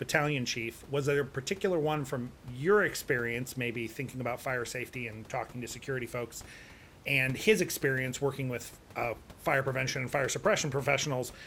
battalion chief? Was there a particular one from your experience, maybe thinking about fire safety and talking to security folks and his experience working with uh, fire prevention and fire suppression professionals.